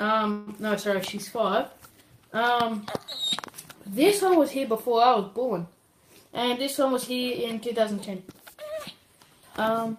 Um, no, sorry, she's five. Um, this one was here before I was born, and this one was here in 2010. Um,